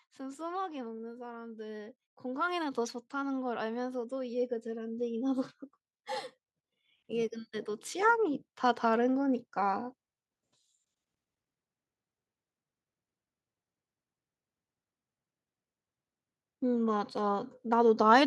슴슴하게 먹는 사람들 건강에는 더 좋다는 걸 알면서도 이해가 잘 안 되긴 하고 이게 근데 또 취향이 다 다른 거니까. 음, 맞아. 나도 나이